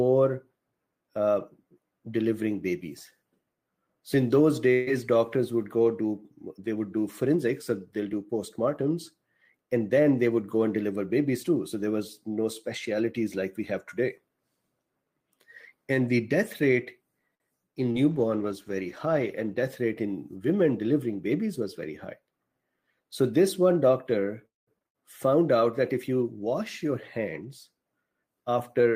before uh, delivering babies. So in those days, doctors would go do they would do forensics, so they'll do postmortems, and then they would go and deliver babies too. So there was no specialities like we have today. And the death rate in newborn was very high, and death rate in women delivering babies was very high. So this one doctor found out that if you wash your hands after